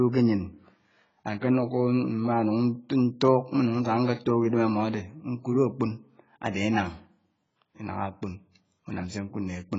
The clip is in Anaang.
kè áyén ánkè nuku má nuk ntuk mè nuk nsàngà nkè tuk idèm ámò ádè nkurò ákpòn ádè énáng énáng ákpòn unàm sè nkud nè ákpòn